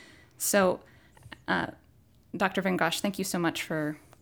So, uh, Dr. Vengosh, thank you so much for